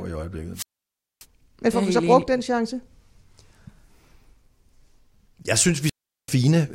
ja. i øjeblikket. Men får vi så brugt den chance? Jeg synes, fine